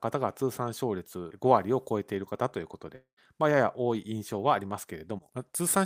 方が通算勝率5割を超えている方ということで、まあ、やや多い印象はありますけれども、通算